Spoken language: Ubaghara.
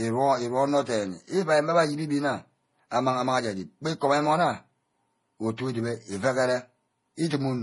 ewo-ewor onor den-ne, ivai mme abbe ayibe ebin am ama-amah aje dip, gba icome amon am utu dube ivaghere, idumo unu,